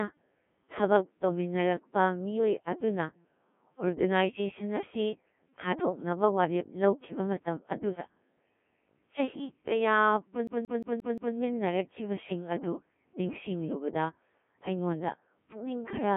ꯊꯕꯛ ꯇꯧꯃꯤꯟꯅꯔꯛꯄ ꯃꯤꯑꯣꯏ ꯑꯗꯨꯅ ꯑꯣꯔꯒꯅꯥꯏꯖꯦꯁꯟ ꯑꯁꯤ ꯊꯥꯗꯣꯛꯅꯕ ꯋꯥꯔꯦꯞ ꯂꯧꯈꯤꯕ ꯃꯇꯝ ꯑꯗꯨꯗ ꯆꯍꯤ ꯀꯌꯥ ꯄꯨꯟꯃꯤꯟꯅꯔꯛꯈꯤꯕꯁꯤꯡ ꯑꯗꯨ ꯅꯤꯡꯁꯤꯡꯂꯨꯕꯗ ꯑꯩꯉꯣꯟꯗ ꯄꯨꯛꯅꯤꯡ ꯈꯔ